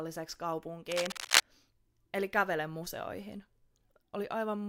osalliseksi kaupunkiin, eli kävele museoihin. Oli aivan